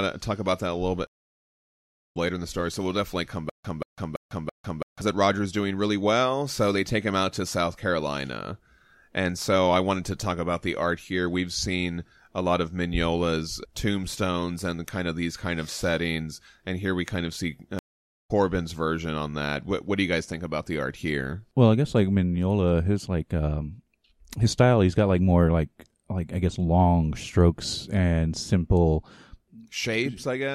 that talk about that a little bit later in the story, so we'll definitely come back that Roger's doing really well, so they take him out to South Carolina, and so I wanted to talk about the art here. We've seen a lot of Mignola's tombstones and kind of these kind of settings. And here we kind of see uh, Corbin's version on that. What, what do you guys think about the art here? Well, I guess like Mignola, his like um, his style, he's got like more like like I guess long strokes and simple shapes, I guess.